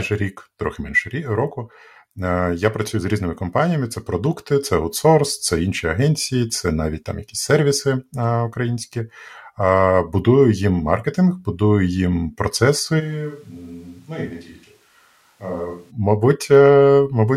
рік, трохи менше року. Е, я працюю з різними компаніями: це продукти, це аутсорс, це інші агенції, це навіть там якісь сервіси е, українські будую їм маркетинг, будую їм процеси, ну і не тільки. Мабуть, е, мабуть,